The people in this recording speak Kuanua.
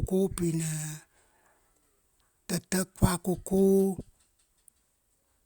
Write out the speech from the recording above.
vakuku pi na, tatak vakuku